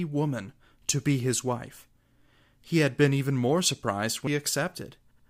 woman, to be his wife. He had been even more surprised when she accepted.